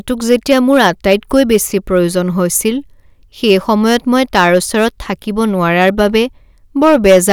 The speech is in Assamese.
যেতিয়া মোৰ আটাইতকৈ বেছি প্ৰয়োজন হৈছিল সেইসময়ত মই তাৰ ওচৰত থাকিব নোৱাৰাৰ বাবে বৰ বেজাৰ